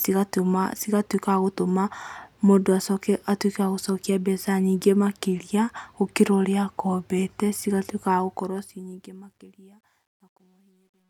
cigatũma, cigatuĩka wa gũtũma mũndũ atuĩke wa gũcokia mbeca nyingĩ makĩria, gũkĩra ũrĩa akombete, cigatuĩke wa gũkorwo ciĩ nyingĩ makĩria, na kũmũhinyĩrĩria